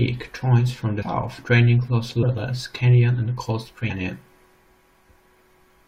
joins from the south, draining Los Laureles Canyon and Cold Spring Canyon.